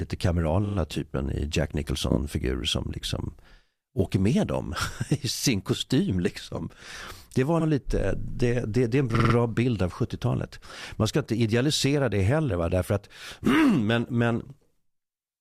lite kamerala typen i Jack Nicholson-figur som liksom åker med dem i sin kostym. Liksom. Det, var lite, det, det, det är en bra bild av 70-talet. Man ska inte idealisera det heller, va? därför att men, men